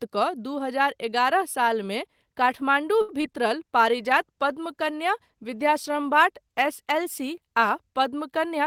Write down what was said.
कऽ दू हजार एगारह सालमे काठमाण्डू भित्रल पारिजात पद्मकन्या विद्याश्रमबाट एस.एल.सी. आ पद्मकन्या